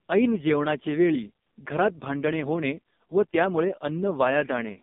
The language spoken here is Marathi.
ऐन जेवणाचे वेळी घरात भांडणे होणे व त्यामुळे अन्न वाया जाणे.